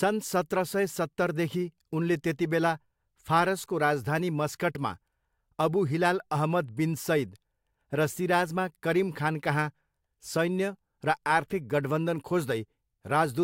सन् सत्र सय सत्तरदेखि उनले त्यतिबेला फारसको राजधानी मस्कटमा Abu Hilal Ahmad bin Said र सिराजमा करिम खानकहाँ सैन्य र आर्थिक गठबन्धन खोज्दै